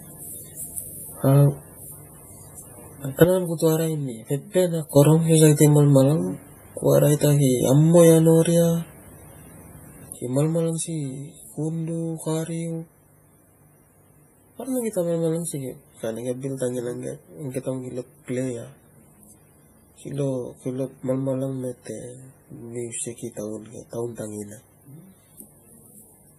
Au, anangan kuto ari ni teteng akorong si sait i malmalang, kuo arai ta ki amoi a noria, ki malmalang si kundu, kariu, parik nang kita malmalang si kana ke bil tanginang ke, mang ke taun ki lo play a, kilo, kilo malmalang mete music i taun ke, taun tanginang.